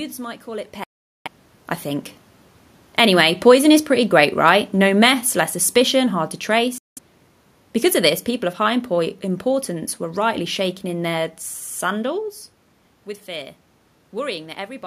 youths might call it peng, I think. Anyway, poison is pretty great, right? No mess, less suspicion, hard to trace. Because of this, people of high impo- importance were rightly shaken in their sandals with fear worrying that every